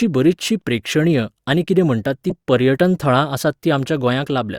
बरिचशीं प्रेक्षणीय, आनी किदें म्हणटात तीं पर्यटन थळां आसात तीं आमच्या गोंयांक लाबल्यांत.